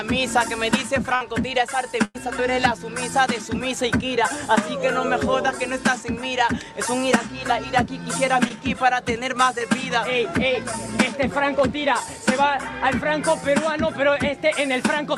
misa que me dice Franco, tira esa artemisa. Tú eres la sumisa de sumisa y Kira. Así que no me jodas que no estás en mira. Es un iraquí, la iraquí quisiera ki para tener más de vida. Ey, ey, este Franco tira. Se va al Franco peruano, pero este en el Franco